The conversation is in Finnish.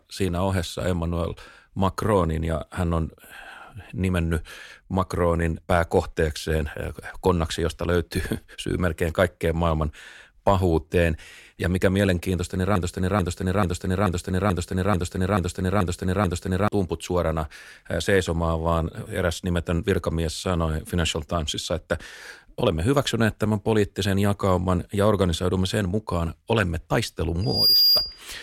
siinä ohessa Emmanuel Macronin ja hän on nimennyt Macronin pääkohteekseen äh, konnaksi, josta löytyy melkein kaikkeen maailman pahuuteen. Ja mikä mielenkiintoista, niin tumput suorana seisomaan, vaan eräs nimetön virkamies sanoi Financial Timesissa, että olemme hyväksyneet tämän poliittisen jakauman ja organisoidumme sen mukaan, olemme taistelumuodissa.